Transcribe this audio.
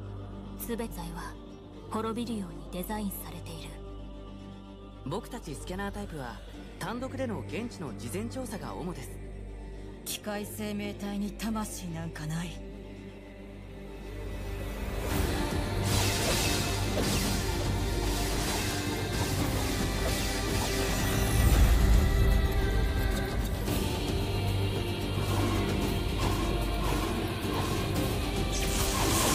全在は滅びるようにデザインされている僕たちスキャナータイプは単独での現地の事前調査が主です機械生命体に魂なんかない